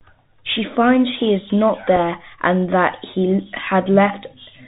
She finds he is not there and that he had left